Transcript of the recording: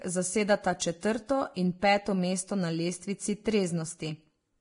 zasedata četrto in peto mesto na lestvici treznosti.